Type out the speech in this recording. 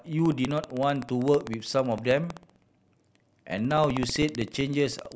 you did not want to work with some of them and now you've said the changes